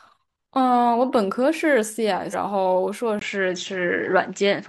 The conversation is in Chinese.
嗯，我本科是 CS，然后硕士是软件